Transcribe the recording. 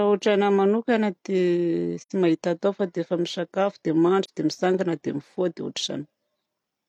Raha ohatranahy manokana dia mahita atao fa dia efa misakafo dia mandro dia mitsangana dia mifoha de ohatran'izany.